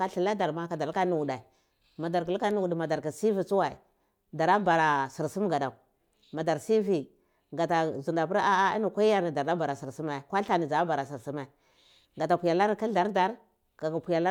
aka laladal ma kadar luka nada madar luka nuda madar ku sive tsiwai darda barra sursum gadar madar sivi gada ndi api ah ah kwai yumi darda bara sursuma ko dlah nu dza bara sur suma gata pwi alar kildor dar kagu pwi alar